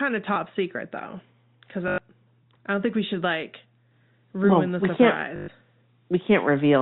kind of top secret though, because I, I, don't think we should like ruin well, the surprise. we can't reveal